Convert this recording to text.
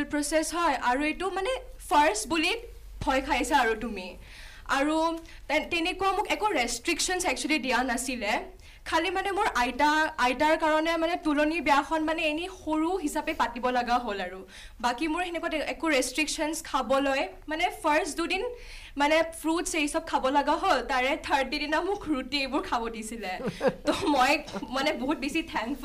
process হয় আৰু এইটো মানে ফাৰ্ষ্ট বুলি ভয় খাইছা আৰু তুমি আৰু তেনেকুৱা মোক একো ৰেষ্ট্ৰিকশ্যনছ একচুৱেলি দিয়া নাছিলে খালি মানে মোৰ আইতা আইতাৰ কাৰণে মানে তুলনী বিয়াখন মানে এনেই সৰু হিচাপে পাতিব লগা হ'ল আৰু বাকী মোৰ সেনেকুৱা একো ৰেষ্ট্ৰিকশ্যনছ খাবলৈ মানে ফাৰ্ষ্ট দুদিন মানে ফ্ৰুটছ এই চব খাব লগা হ'ল তাৰে থাৰ্ড দিনা মোক ৰুটি এইবোৰ খাব দিছিলে তো মই মানে বহুত বেছি থেংকফুল